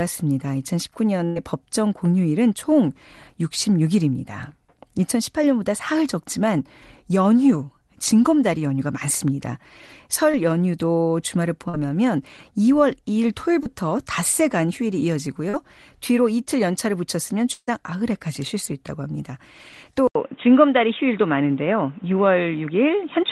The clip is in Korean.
밝았습니다. 2019년의 법정 공휴일은 총 66일입니다. 2018년보다 사흘 적지만 연휴, 징검다리 연휴가 많습니다. 설 연휴도 주말을 포함하면 2월 2일 토요일부터 닷새간 휴일이 이어지고요. 뒤로 이틀 연차를 붙였으면 최장 아흐레까지 쉴 수 있다고 합니다. 또 징검다리 휴일도 많은데요. 6월 6일 현충일과